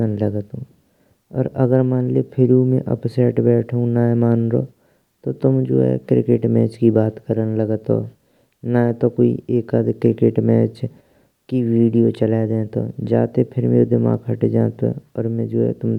हसन लागतू और अगर फिरू में अपसेट बैठो हूँ, माय नैये मनरी तो तुम जयो क्रिकेट मैच की बात करन लागतों। नैये तो एक अध क्रिकेट मैच की वीडियो चलाएये देंतो जाते फिर मेयो दिमाग हट जंतुये और में जो है तुमते